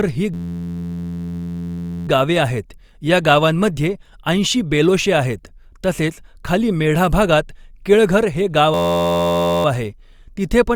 ही गावे आहेत या गावांमधे ऐंशी बेलोशे आहेत, तसेच खाली मेढ़ा भागात केळघर हे गाव आहे तिथे पण